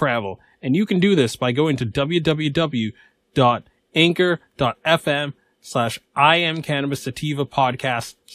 travel. And you can do this by going to www.anchor.fm slash I am Cannabis Sativa podcast